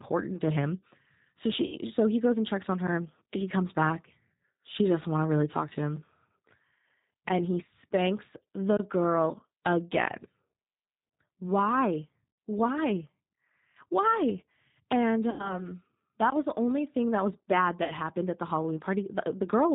important to him. So she so he goes and checks on her. He comes back. She doesn't want to really talk to him. And he spanks the girl again. Why? Why? Why? And um that was the only thing that was bad that happened at the Halloween party. The, the girl